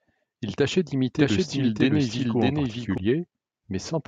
Il tâchait d'imiter le style d'Énée Vico en particulier, mais sans